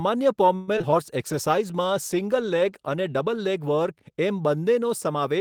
સામાન્ય pommel horse એક્સરસાઇઝમાં single leg અને ડબલ લેગ વર્ક એમ બન્નેનો સમાવેશ